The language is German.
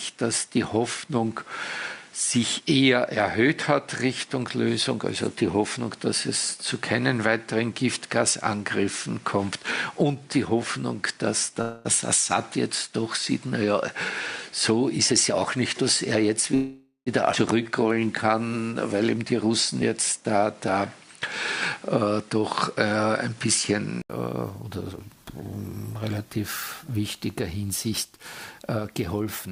dass die Hoffnung sich eher erhöht hat Richtung Lösung, also die Hoffnung, dass es zu keinen weiteren Giftgasangriffen kommt und die Hoffnung, dass das Assad jetzt doch sieht, naja, so ist es ja auch nicht, dass er jetzt wieder zurückrollen kann, weil ihm die Russen jetzt da, da äh, doch äh, ein bisschen äh, oder ähm, relativ wichtiger Hinsicht äh, geholfen